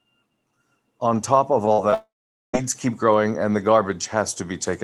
On top of all that, weeds keep growing and the garbage has to be taken